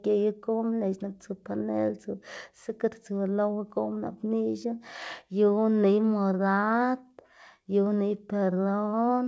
geyu gowma nex nak tsu panel, tsu zukr tsu lowa gowmu nap nixu yu uniy morad, yu uniy peron,